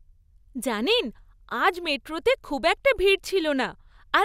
জানেন আজ মেট্রোতে খুব একটা ভিড় ছিলনা আর